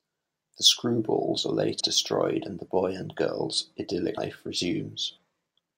The Screwballs are later destroyed and the boy and girl's idyllic life resumes.